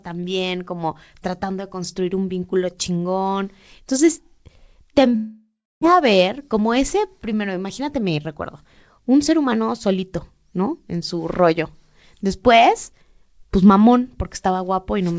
también, como tratando de construir un vínculo chingón. Entonces, te a ver como ese, primero, imagínate mi recuerdo, un ser humano solito, ¿no? En su rollo. Después, pues mamón, porque estaba guapo y no me